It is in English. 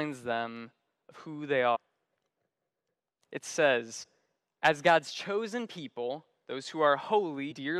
them of who they are. It says, As God's chosen people, those who are holy dearly